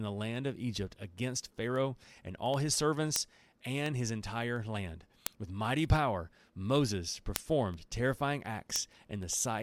the land of Egypt against Pharaoh and all his servants and his entire land. With mighty power, Moses performed terrifying acts in the sight